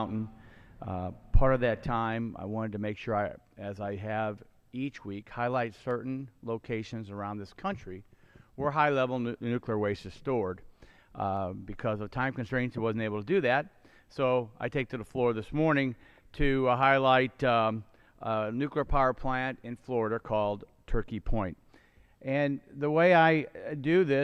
Mountain. Uh, part of that time, I wanted to make sure, I, as I have each week, highlight certain locations around this country where high level nu nuclear waste is stored. Uh, because of time constraints, I wasn't able to do that. So I take to the floor this morning to uh, highlight um, a nuclear power plant in Florida called Turkey Point. And the way I uh, do this,